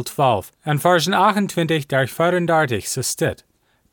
12, an Versen 28 durch 34 so steht.